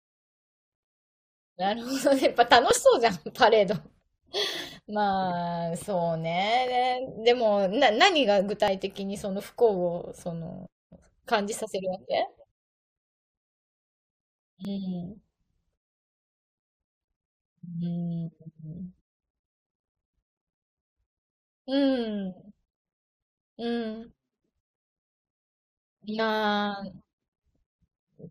なるほどね。やっぱ楽しそうじゃん、パレード。まあ、そうね。でも、な、何が具体的にその不幸を、その、感じさせるわけうん。うん。うん。うんいやー、